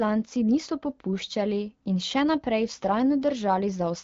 Islandci niso popuščali in še naprej vztrajno držali